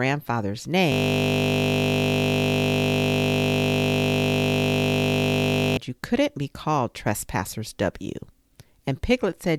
grandfather's name said you couldn't be called Trespassers W. And Piglet said